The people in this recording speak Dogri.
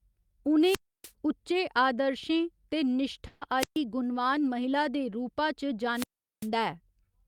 उ'नें उच्चे आदर्शें ते निश्ठा गुणवान महिला दे रूपा च जंदा ऐ।